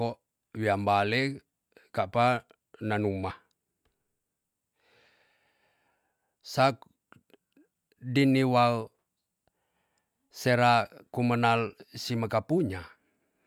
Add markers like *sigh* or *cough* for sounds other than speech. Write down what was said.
wian bale ka pa nanuma. s *hesitation* dinuwa sera kumenal simeka punya,